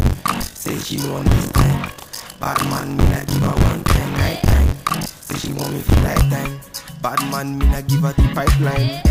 say she no one waste time. Bad man, me not give her one time, night time. Say she want me for lifetime. Bad man, me not give her the pipeline.